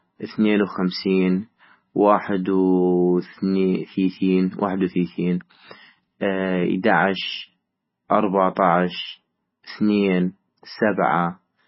ثنين وخمسين واحد وثني- ثيثين- واحد وثيثين ايدعش ارباطعش ثنين سبعة